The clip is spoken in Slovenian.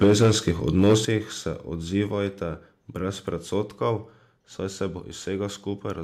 ljubezenskih odnosih se odzivajte brez predsodkov, saj se bo iz vsega skupaj